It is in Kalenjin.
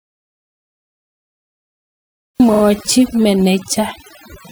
kimwachi meneja